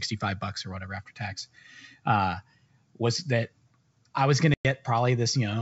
sixty five bucks or whatever after tax, uh, was that I was going to get probably this, you know,